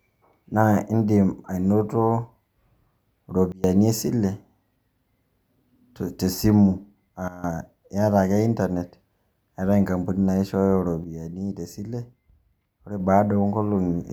naa indim ainoto iropiani esile te simu. Iata ake internet, eatai inkampunini naishooyo iropiani te sile, ore baada onkolong'i